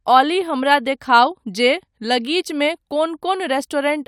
ऑली हमरा देखाउ जे लगीचमे कोन कोन रेस्टोरेंट